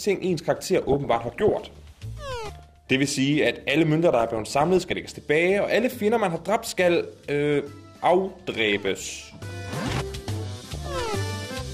ting, ens karakter åbenbart har gjort. Det vil sige, at alle mønter, der er blevet samlet, skal lægges tilbage, og alle fjender, man har dræbt, skal øh, afdræbes.